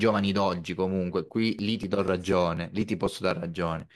giovani d'oggi comunque, qui lì ti do ragione, lì ti posso dare ragione.